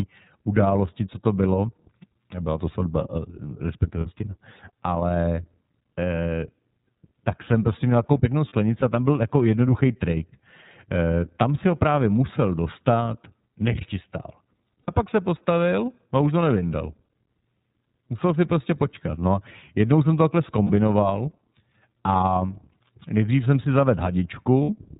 události, co to bylo, byla to svatba, eh, respektive hostina, ale eh, tak jsem prostě měl takovou pěknou sklenici a tam byl jako jednoduchý trik. Eh, tam si ho právě musel dostat, než ti stál. pak se postavil a už to nevyndal. Musel si prostě počkat. No jednou jsem to takhle skombinoval a nejdřív jsem si zavedl hadičku,